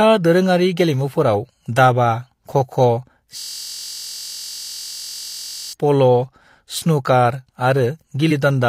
दोरोङारि गेलेमुफोराव दाबा, ख'-ख', प'ल', स्नुकार आरो गिल्ली-डंडा